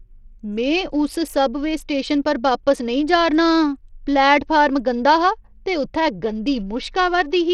में उस सब वेऽ स्टेशन पर बापस नेईं जा'रना आं। प्लेटफार्म गंदा हा ते उ'त्थै गंदी मुश्क आवा'रदी